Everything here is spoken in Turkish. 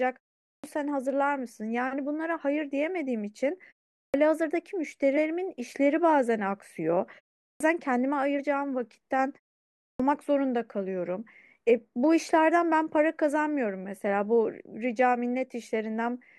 sen hazırlar mısın? Yani bunlara hayır diyemediğim için halihazırdaki müşterilerimin işleri bazen aksıyor. Bazen kendime ayıracağım vakitten çalmak zorunda kalıyorum. E, bu işlerden ben para kazanmıyorum mesela bu rica minnet işlerinden.